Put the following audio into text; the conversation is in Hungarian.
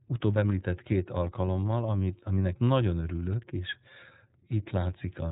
utóbb említett két alkalommal, amit, aminek nagyon örülök, és itt látszik a,